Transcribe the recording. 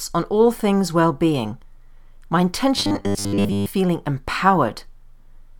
on all things well being. My intention is to leave you feeling empowered.